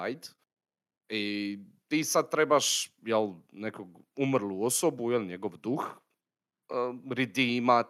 guide i ti sad trebaš, jel, nekog umrlu osobu, jel, njegov duh, uh,